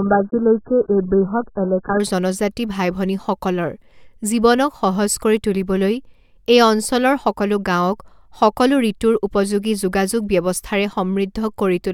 অম্বাজীলৈকে এই বৃহৎ এলেকাৰ জনজাতি ভাই ভনীসকলৰ জীৱনক সহজ কৰি তুলিবলৈ এই অঞ্চলৰ সকলো গাঁৱক সকলো ঋতুৰ উপযোগী যোগাযোগ ব্যৱস্থাৰে সমৃদ্ধ কৰি